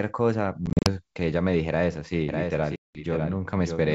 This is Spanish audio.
cosa, menos que ella me dijera eso, sí, literal. Yo nunca me esperé